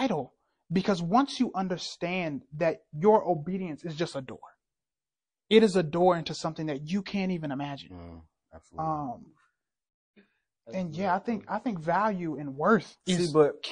vital because once you understand that your obedience is just a door, it is a door into something that you can't even imagine. Mm, absolutely. Um, and yeah, I think I think value and worth is See, but